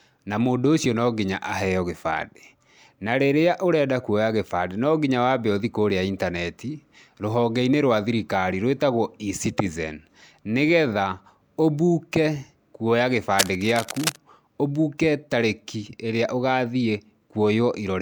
na mũndũ ũcio nonginya aheyo gĩbandĩ. Na rĩrĩa ũrenda kuoya gĩbandĩ no nginya wambe ũthiĩ kũria intaneti rũhonge-inĩ rwa thirikari rũĩtagwo E-Citizen nĩgetha ũmbuke kuoya gĩbandĩ gĩaku, ũmbuke tarĩki ĩria ũgathiĩ kũoywo ĩrore